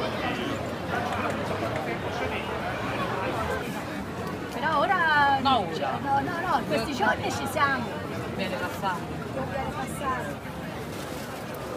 No ora. No, no, no, in questi giorni ci siamo. Bene passato. Bene passato.